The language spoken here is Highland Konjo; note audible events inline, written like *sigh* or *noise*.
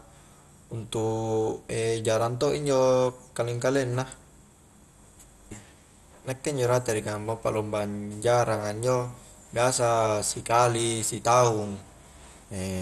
untu' *hesitation* jarang to' injo kaleng-kaleng na nakke injo rate ri kamponga pa'lombang jaranga injo biasa sikali si taung *hesitation*